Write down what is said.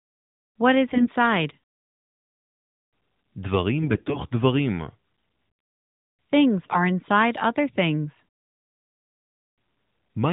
What is inside? דברים בתוך דברים. Things are inside other things. מה